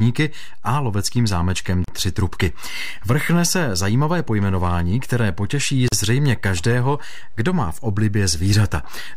rybníky a loveckým zámečkem Tři trubky. Vrch nese zajímavé pojmenování, které potěší zřejmě každého, kdo má v oblibě zvířata.